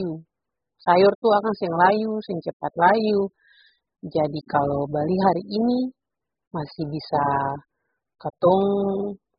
sayor tuh akang seng layu, seng capat layu. Jadi kalu bali hari ini masi bisa katong